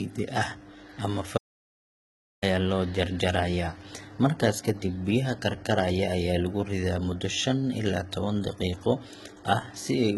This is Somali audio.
leydi ah ama afar ayaa loo jarjarayaa. Markaas kadib, biyaha karkaraya ayaa lagu riddaa muddo shan ilaa tawan daqiiqo ah si ay